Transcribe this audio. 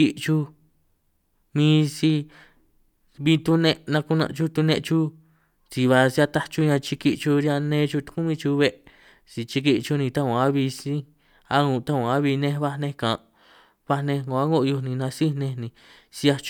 chuj, bin si bin tune naku'na chuj tune chuj si ba si ataj chuj riñan chiki chuj, riñan nne chuj tuku'min be' si chiki' chuj ni nitaj man abi si a' 'ngo nitaj aman abbi nej baj nej kan', ba nej 'ngo a'ngo hiuj ni nasij nej ni si 'hiaj